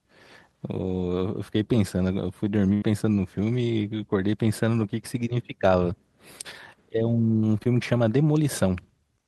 Eu, eu fiquei pensando, eu fui dormir pensando no filme e acordei pensando no que que significava. É um filme que chama Demolição,